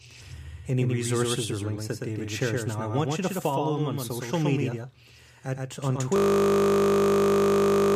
any resources or links that David shares. Now, I want you to follow him on social media at on Twitter Corscadden.